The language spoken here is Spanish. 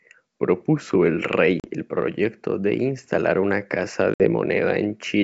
Propuso al rey el proyecto de instalar una Casa Moneda en